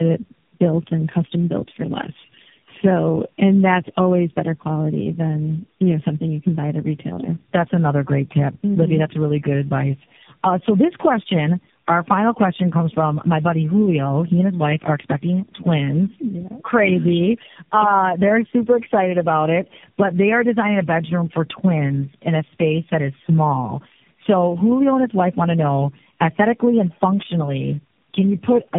it built and custom built for less. So, and that's always better quality than, you know, something you can buy at a retailer. That's another great tip. Mm-hmm. Libby, that's really good advice. Uh, so, this question, our final question comes from my buddy Julio. He and his wife are expecting twins. Yeah. Crazy. Uh, They're super excited about it, but they are designing a bedroom for twins in a space that is small. So, Julio and his wife want to know aesthetically and functionally can you put a